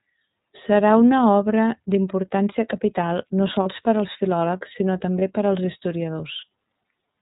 Serà una obra d'importància capital no sols per als filòlegs, sinó també per als historiadors.